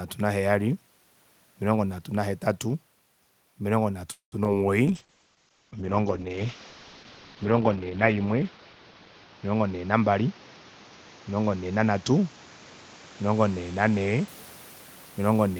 nhatu naheyali omilongo nhatu nahetatu omilongo nhatu nomugoyi omilongo nhee omilongo nhee naimwe omilongo nhee nambali omilongo nhee nanhatu omilongo nhee nanhee omilongo